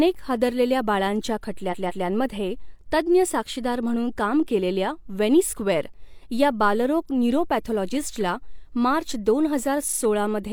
अनेक हादरलेल्या बाळांच्या खटल्यांमध्ये तज्ञ साक्षीदार म्हणून काम केलेल्या वेनी स्क्वेअर या बालरोग न्यूरोपॅथॉलॉजिस्टला मार्च दोन हजार सोळा मध्ये